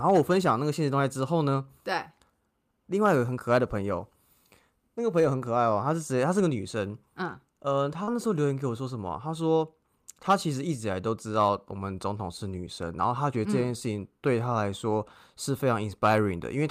然后我分享那个信息东西之后呢，对。另外一个很可爱的朋友，那个朋友很可爱哦，她是直接，她是个女生，嗯，呃，她那时候留言给我说什么？她说她其实一直以来都知道我们总统是女生，然后她觉得这件事情对她来说是非常 inspiring 的，因为